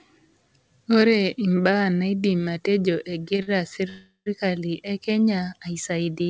Wore imbaa naidim atejo ekira sirkali ekenya aisaidia